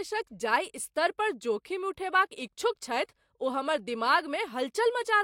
निवेशक जाहि स्तर पर जोखिम उठयबाक इच्छुक छथि ओ हमर दिमागमे हलचल मचा